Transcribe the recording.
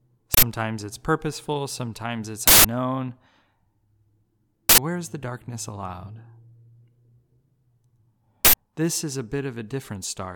Sometimes it's purposeful, sometimes it's unknown. But where is the darkness allowed? This is a bit of a different start